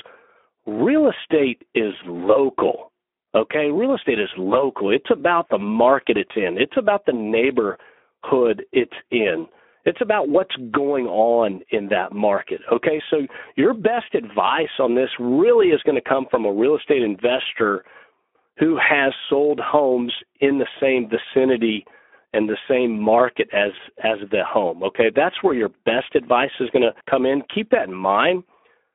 real estate is local. Okay, real estate is local. It's about the market it's in. It's about the neighborhood it's in. It's about what's going on in that market. Okay, so your best advice on this really is going to come from a real estate investor who has sold homes in the same vicinity and the same market as as the home. Okay, that's where your best advice is going to come in. Keep that in mind.